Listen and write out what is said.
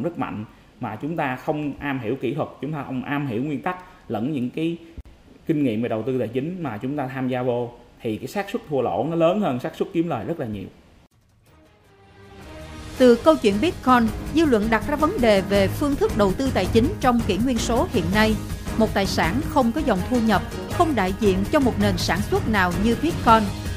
rất mạnh mà chúng ta không am hiểu kỹ thuật chúng ta không am hiểu nguyên tắc lẫn những cái kinh nghiệm về đầu tư tài chính mà chúng ta tham gia vô thì cái xác suất thua lỗ nó lớn hơn xác suất kiếm lời rất là nhiều từ câu chuyện Bitcoin, dư luận đặt ra vấn đề về phương thức đầu tư tài chính trong kỷ nguyên số hiện nay một tài sản không có dòng thu nhập, không đại diện cho một nền sản xuất nào như Bitcoin,